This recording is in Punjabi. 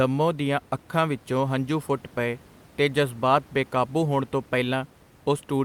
ਦੱਮੋ ਦੀਆਂ ਅੱਖਾਂ ਵਿਚੋਂ ਹੰਝੂ ਫੁੱਟ ਪਏ, ਤੇ ਜਜ਼ਬਾਤ ਬੇਕਾਬੂ ਹੋਣ ਤੋਂ ਪਹਿਲਾਂ ਉਹ ਸਟੂਡੀਓ